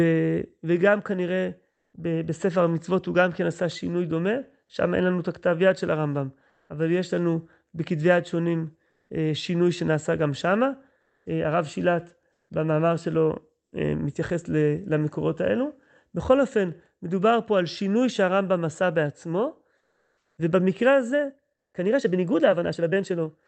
וגם כנראה בספר המצוות הוא גם כן עשה שינוי דומה, שם אין לנו את הכתב יד של הרמב"ם, אבל יש לנו בכתבי יד שונים אה, שינוי שנעשה גם שמה. אה, הרב שילת במאמר שלו אה, מתייחס למקורות האלו. בכל אופן, מדובר פה על שינוי שהרמב"ם עשה בעצמו, ובמקרה הזה כנראה שבניגוד להבנה של הבן שלו, לא